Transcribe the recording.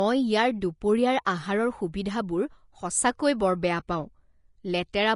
মই ইয়াৰ দুপৰীয়াৰ আহাৰৰ সুবিধাবোৰ সঁচাকৈ বৰ বেয়া পাওঁ, লেতেৰা